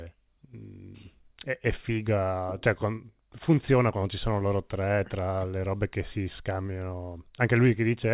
mh, mm, è, è, figa, cioè con, funziona quando ci sono loro tre tra le robe che si scambiano. Anche lui che dice,